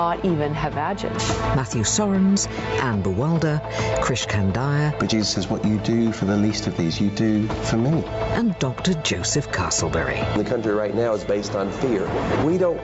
not even have imagined. Matthew Soerens, Anne Buwalda, Krish Kandiah. But Jesus says, What you do for the least of these, you do for me. And Dr. Joseph Castleberry. The country right now is based on fear. We don't